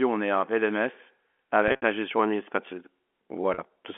on est un LMS avec la gestion administrative. Voilà, tout